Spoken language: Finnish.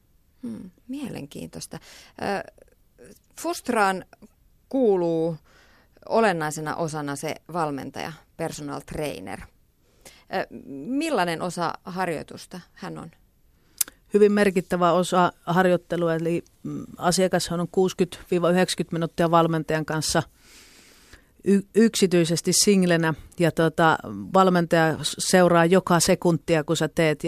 Hmm, mielenkiintoista. Fustraan kuuluu olennaisena osana se valmentaja, personal trainer. Millainen osa harjoitusta hän on? hyvin merkittävä osa harjoittelua, eli mm, asiakas on 60-90 minuuttia valmentajan kanssa yksityisesti singlenä ja tuota, valmentaja seuraa joka sekuntia, kun sä teet